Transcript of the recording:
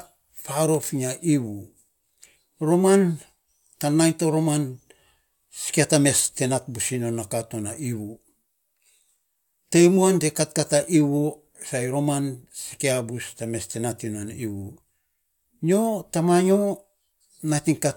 Faarof inny a iivu. Roman tan nainy to roman, sikia ta mes te nat bus iny non aka to na iivu. Teimuan te katkat a iivu sai roman sikia bus ta mes te nat iny non a iivu. Nyo tama nyo nat iny kat